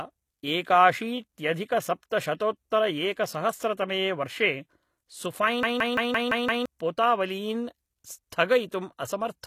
एकाशीत्यधिकसप्तशतोत्तरएकसहस्रतमे वर्षे सुफैन् पोतावलीन् स्थगयितुम् असमर्थाः